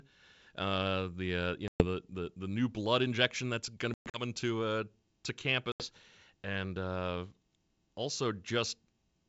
uh, the uh, you the, the the new blood injection that's going to be coming to uh, to campus, and uh, also just